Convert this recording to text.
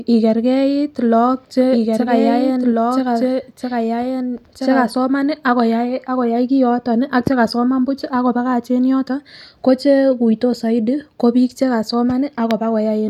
ikerkeit lagok tugul chekasoman akoyai kioton ak chekasoman buch akobakach en yoton ko chekuitos soiti ko biik chekasoman akobakoyae